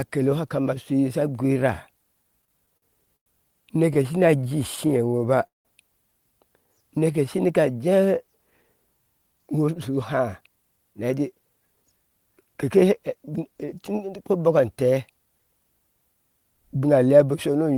akee ŋo sha kama shi sha wira uneke shina je ishiri eŋo ba uneke hina kaje iŋo shu shu har na hea ɛti keke nu bɔɔ ka a tɛɛ ubin na lea buku shono